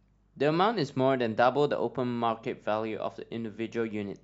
the amount is more than double the open market value of the individual units